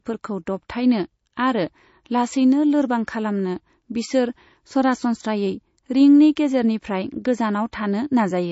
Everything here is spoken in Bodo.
दबथायनो आरो लासैनो लोरबां खालामनो, बिसोर सरासनस्रायै रिंनि गेजेरनिफ्राय गोजानाव थानो नाजायो।